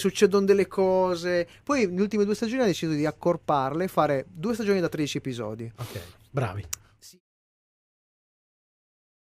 succedono delle cose. Poi le ultime due stagioni ha deciso di accorparle e fare due stagioni da 13 episodi. Ok, bravi. Sì, molto. Eh, nonostante